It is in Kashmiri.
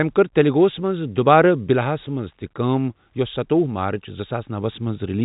تٔمۍ کٔر تیلگوَس منٛز دُبارٕ بِلاہَس منٛز تہِ کٲم یوٚس ستووہہ مارچ زٕ ساس نوَس منٛز ریلیز